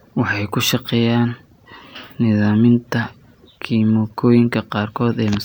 Waxay ku shaqeeyaan nidaaminta kiimikooyinka qaarkood ee